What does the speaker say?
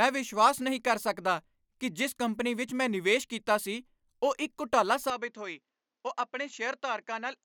ਮੈਂ ਵਿਸ਼ਵਾਸ ਨਹੀਂ ਕਰ ਸਕਦਾ ਕਿ ਜਿਸ ਕੰਪਨੀ ਵਿੱਚ ਮੈਂ ਨਿਵੇਸ਼ ਕੀਤਾ ਸੀ ਉਹ ਇੱਕ ਘੁਟਾਲਾ ਸਾਬਤ ਹੋਈ। ਉਹ ਆਪਣੇ ਸ਼ੇਅਰਧਾਰਕਾਂ ਨਾਲ